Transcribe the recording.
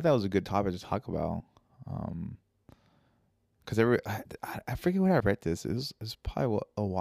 thought it was a good topic to talk about. Um because I, I, forget when I read this. It was, it was probably a while